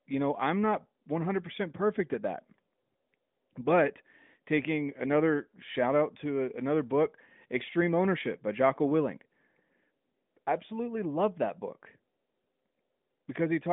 you know, I'm not 100% perfect at that. But taking another shout out to a, another book, Extreme Ownership by Jocko Willink. Absolutely love that book because he talks